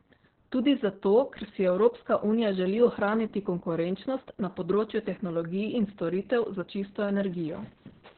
Tudi zato, ker si Evropska unija želi ohraniti konkurenčnost na področju tehnologij in storitev za čisto energijo.